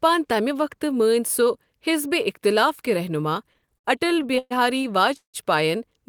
دپان تمہٕ وقتہٕ مٲنۍ سۄ حزب اِختلاف كہِ رہنما اٹل بہاری واجپایین